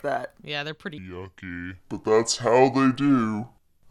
that. Yeah, they're pretty yucky. But that's how they do.